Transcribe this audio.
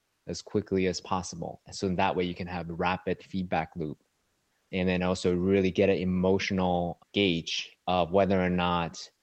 as quickly as possible. So so that way you can have rapid feedback loop. And then also really get an emotional gauge of whether or not